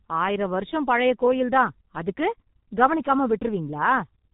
ஆயிரம் வருஷம் பழைய கோயில் தான். அதுக்கு, கவனிக்காம விட்டுருவீங்களா?